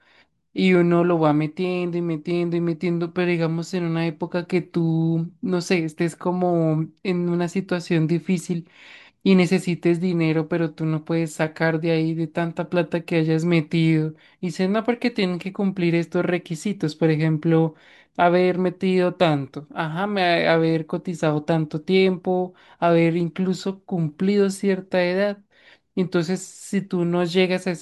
Y uno lo va metiendo y metiendo y metiendo, pero digamos en una época que tú, no sé, estés como en una situación difícil y necesites dinero, pero tú no puedes sacar de ahí de tanta plata que hayas metido. Y dices, no, porque tienen que cumplir estos requisitos, por ejemplo, haber metido tanto, ajá, me- haber cotizado tanto tiempo, haber incluso cumplido cierta edad. Entonces, si tú no llegas a esa